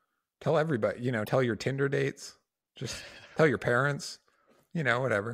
Tell everybody, you know, tell your Tinder dates. Just tell your parents, you know, whatever.